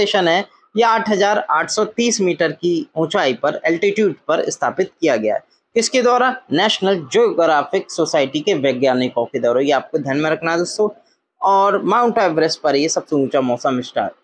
station है ये 8,830 metre की ऊंचाई पर एल्टीट्यूड पर स्थापित किया गया है इसके द्वारा नेशनल जियोग्राफिक सोसाइटी के वैज्ञानिकों के द्वारा ये आपको ध्यान में रखना है दोस्तों और माउंट एवरेस्ट पर ये सबसे ऊंचा मौसम